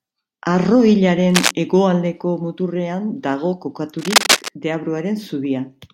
Arroilaren hegoaldeko muturrean dago kokaturik Deabruaren zubia.